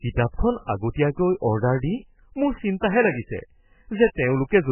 কিতাপখন আগতীয়াকৈ অৰ্ডাৰ দি মোৰ চিন্তাহে লাগিছে যে তেওঁলোকে